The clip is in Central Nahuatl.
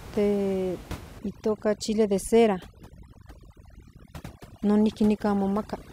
chile itoka chile dee cera non nijki nikan momaka